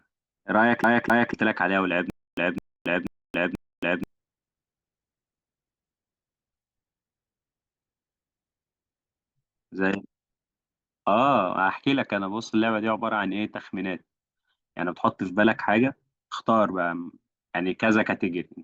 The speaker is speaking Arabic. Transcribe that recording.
إيه رايك قلت لك عليها ولعبنا زي اه احكي لك انا بص اللعبه دي عباره عن ايه تخمينات يعني بتحط في بالك حاجه اختار بقى م- يعني كذا كاتيجوري انت